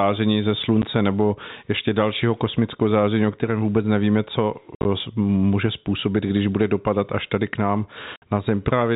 záření ze slunce nebo ještě dalšího kosmického záření, o kterém vůbec nevíme, co eh, může způsobit, když bude dopadat až tady k nám na Zem právě